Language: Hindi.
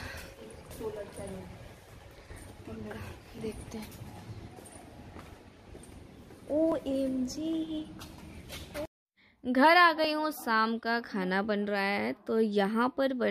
देखते हैं ओ एम जी घर आ गई हूँ शाम का खाना बन रहा है तो यहाँ पर बन